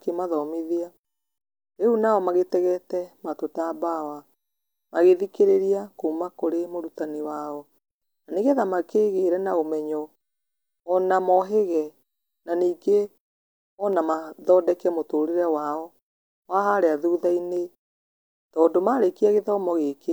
arakĩmathomithia, rĩu nao magĩtegete matũ ta mbawa, magĩthikĩrĩria kuma kũrĩ mũrutani wao, nĩ getha makĩgĩre na ũmenyo, ona mohĩge , na ningĩ ona mathondeke mũtũrĩre wao wa harĩa thutha-inĩ, tondũ marĩkia gĩthomo gĩkĩ,